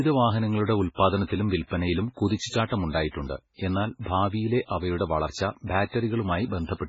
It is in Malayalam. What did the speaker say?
വാഹനങ്ങളുടെ ഉൽപ്പാദനത്തിലും വിൽപ്പനയിലും കുതിച്ചുചാട്ടമുണ്ടായിട്ടുണ്ട്, എന്നാൽ ഭാവിയിലെ അവയുടെ വളർച്ച ബാറ്ററികളുമായി